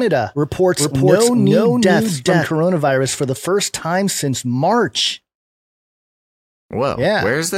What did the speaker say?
Canada reports no new deaths from coronavirus for the first time since March. Whoa. Yeah. Where's